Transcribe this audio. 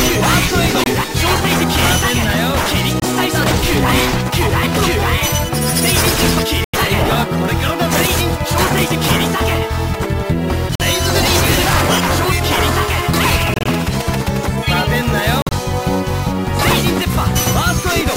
トエイド強制時蹴りめんなよ蹴り最の9